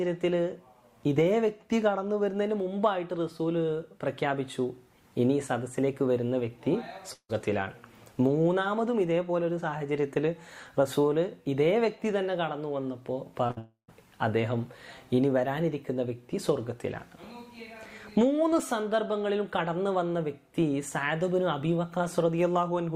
സാഹചര്യത്തിൽ ഇതേ വ്യക്തി കടന്നു വരുന്നതിന് മുമ്പായിട്ട് റസൂൽ പ്രഖ്യാപിച്ചു ഇനി സദസ്സിലേക്ക് വരുന്ന വ്യക്തി സ്വർഗത്തിലാണ് മൂന്നാമതും ഇതേപോലെ ഒരു സാഹചര്യത്തിൽ റസൂൽ ഇതേ വ്യക്തി തന്നെ കടന്നു വന്നപ്പോൾ പറഞ്ഞു അദ്ദേഹം ഇനി വരാനിരിക്കുന്ന വ്യക്തി സ്വർഗത്തിലാണ് മൂന്ന് സന്ദർഭങ്ങളിലും കടന്നു വന്ന വ്യക്തി സാദബിനു അബിവക്കാസ് റതിയല്ലാഹു അൻഹു